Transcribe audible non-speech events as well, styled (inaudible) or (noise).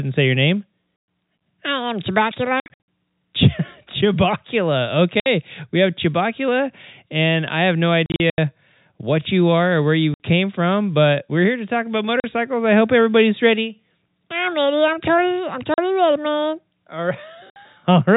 and say your name. I am Chibacula. Ch- (laughs) Chibacula. Okay. We have Chibacula, and I have no idea what you are or where you came from, but we're here to talk about motorcycles. I hope everybody's ready. I'm ready. I'm totally, I'm totally ready, man. All right. (laughs) All